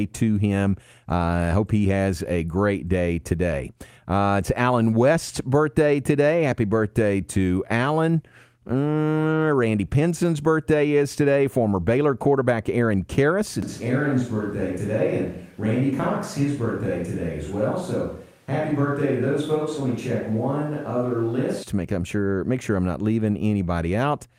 to him. Uh, I hope he has a great day today. Uh, it's Alan West's birthday today. Happy birthday to Alan. Uh, Randy Penson's birthday is today. Former Baylor quarterback Aaron Karras. It's Aaron's birthday today, and Randy Cox, his birthday today as well. So happy birthday to those folks. Let me check one other list. Make I'm sure make sure I'm not leaving anybody out